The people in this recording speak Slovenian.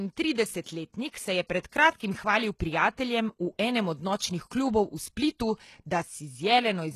Enaintridesetletnik se je pred kratkim hvalil prijateljem v enem od nočnih klubov v Splitu, da si z Jeleno